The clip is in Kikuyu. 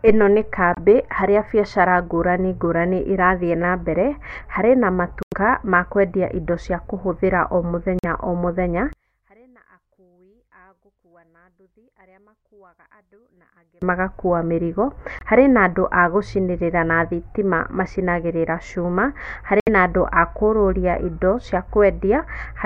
Ĩno nĩ kambĩ harĩa biacara ngũrani ngũrani irathiĩ nambere, harĩ na matuka ma kwendia indo cia kũhũthĩra o mũthenya omũthenya, harĩ na akui a gũkua na nduthi, arĩa makuaga andũ na angĩ magakua mĩrigo, harĩ na andũ a gũcinĩrĩra na thitima macinagĩrĩra cuma, harĩ na andũ a kũũrũria indo cia kwendia,